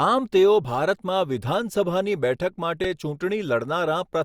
આમ તેઓ ભારતમાં વિધાનસભાની બેઠક માટે ચૂંટણી લડનારાં